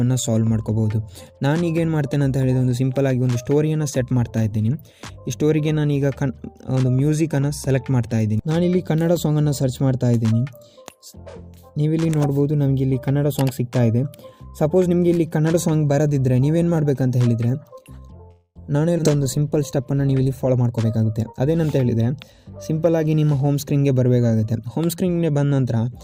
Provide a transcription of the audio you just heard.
solve ಮಾಡ್ಕೋಬೋದು ಈಗೇನು ಮಾಡ್ತೇನೆ ಅಂತ ಹೇಳಿದರೆ ಒಂದು ಸಿಂಪಲ್ ಆಗಿ ಒಂದು ಸ್ಟೋರಿಯನ್ನು ಸೆಟ್ ಮಾಡ್ತಾ ಇದ್ದೀನಿ ಈ ಸ್ಟೋರಿಗೆ ನಾನೀಗ ಕನ್ ಒಂದು ಮ್ಯೂಸಿಕನ್ನು ಸೆಲೆಕ್ಟ್ ಮಾಡ್ತಾ ಇದ್ದೀನಿ ನಾನಿಲ್ಲಿ ಕನ್ನಡ ಸಾಂಗನ್ನು ಸರ್ಚ್ ಮಾಡ್ತಾ ಇದ್ದೀನಿ ನೀವಿಲ್ಲಿ ನೋಡ್ಬೋದು ನಮಗಿಲ್ಲಿ ಕನ್ನಡ ಸಾಂಗ್ ಸಿಗ್ತಾ ಇದೆ ಸಪೋಸ್ ನಿಮಗೆ ಇಲ್ಲಿ ಕನ್ನಡ ಸಾಂಗ್ ಬರೋದಿದ್ದರೆ ನೀವೇನು ಮಾಡಬೇಕಂತ ಹೇಳಿದರೆ ನಾನು ಹೇಳುವಂಥ ಒಂದು ಸಿಂಪಲ್ ಸ್ಟೆಪ್ಪನ್ನು ನೀವು ಇಲ್ಲಿ ಫಾಲೋ ಮಾಡ್ಕೋಬೇಕಾಗುತ್ತೆ ಅದೇನಂತ ಹೇಳಿದರೆ ಆಗಿ ನಿಮ್ಮ ಹೋಮ್ ಸ್ಕ್ರೀನ್ಗೆ ಬರಬೇಕಾಗುತ್ತೆ ಹೋಮ್ ಸ್ಕ್ರೀನ್ಗೆ ಬಂದ ನಂತರ